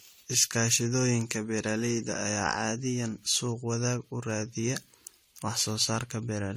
Iskaashatooyinka beeralayda ayaa caadiyan suuq-wadaag u raadiya wax soo saarka